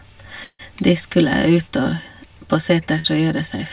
De skulle ut og på seters og gjøre seg